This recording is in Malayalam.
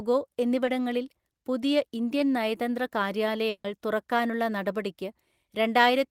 എന്നിവിടങ്ങളിൽ പുതിയ ഇന്ത്യന്‍ നയതന്ത്ര കാര്യാലയങ്ങള്‍ തുറക്കാനുള്ള നടപടിക്ക്